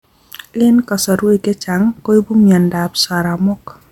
En kasarwek chechang koibu myondo ab saramok